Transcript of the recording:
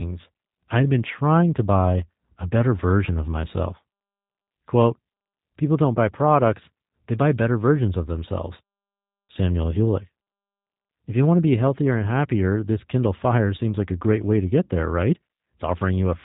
I had been trying to buy a better version of myself. Quote, People don't buy products, they buy better versions of themselves. Samuel Hulick. If you want to be healthier and happier, this Kindle Fire seems like a great way to get there, right? It's offering you a